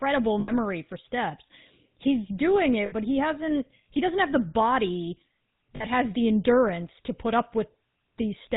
memory for steps, he's doing it, but he hasn't, he doesn't have the body that has the endurance to put up with these